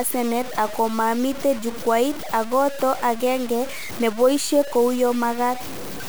asenet ak komamite Jukwait akoto agenge neboishe kouyo magat